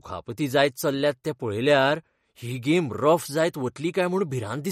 दुखापती जायत चल्ल्यात तें पळयल्यार ही गेम रफ जायत वतली काय म्हूण भिरांत